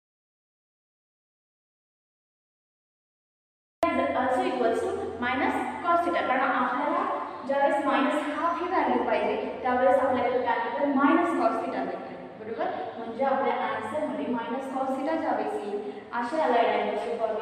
is also equals to minus cos theta कारण आपल्याला ज्यादा माइनस हाफ ही वैल्यू पाजे तो वेस अपने मायनस कॉस थिटा भेटेल बरोबर मे आपल्या कॉस थिटा ज्यावेळेस येईल अशा फॉर्म्युला